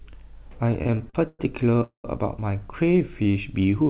I am particular about my Crayfish BeeHoon